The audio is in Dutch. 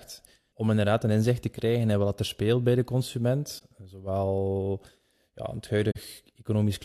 om inderdaad een inzicht te krijgen in wat er speelt bij de consument. Zowel ja, het huidig economisch